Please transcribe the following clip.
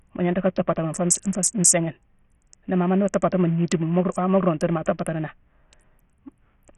mu gnanghta ka toppatimi foo-foo nsiighine. Maa ni ma toppata mu ngniitima, mu roome-waama mu ruundutini, ma toppata nangh,